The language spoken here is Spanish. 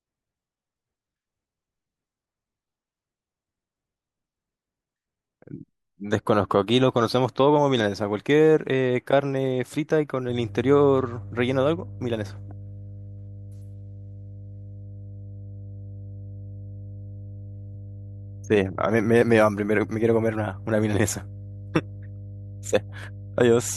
Desconozco. Aquí lo conocemos todo como milanesa. Cualquier eh, carne frita y con el interior relleno de algo, milanesa. Sí, a mí me, me da hambre, me, me quiero comer una, una milanesa. Sí. Adiós.